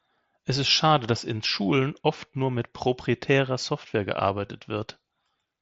Es ist schade, dass in Schulen oft nur mit proprietärer Software gearbeitet wird.